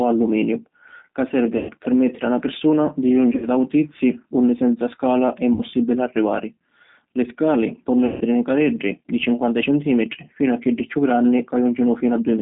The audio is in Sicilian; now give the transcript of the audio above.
o alluminiu, ca servinu pi permettiri a na pirsuna di junciri autizzi unni senza scala è impossibili arrivari. Li scali ponnu essiri nicareddi, di cincuanta centimetri finu a chiddi chiù granni ca juncinu finu a dui